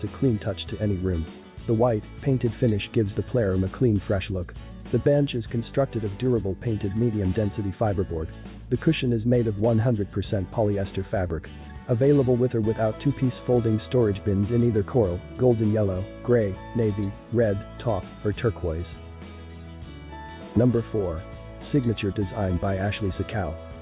a clean touch to any room. The white, painted finish gives the playroom a clean fresh look. The bench is constructed of durable painted medium-density fiberboard. The cushion is made of 100% polyester fabric. Available with or without two-piece folding storage bins in either coral, golden yellow, gray, navy, red, top, or turquoise. Number 4. Signature design by Ashley Socalle.